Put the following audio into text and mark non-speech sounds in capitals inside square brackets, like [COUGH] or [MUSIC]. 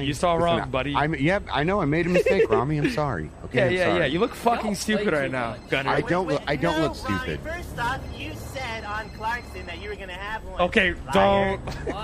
you saw Listen, wrong, buddy. I'm, yep, I know. I made a mistake, Ramee. I'm sorry. [LAUGHS] Okay. Yeah, I'm yeah, sorry. yeah. You look fucking stupid right now, Gunner. I don't. Wait, wait, I don't no, look stupid. Ramee, first off, you John Clarkson that you were gonna have one. Okay, Liar. don't.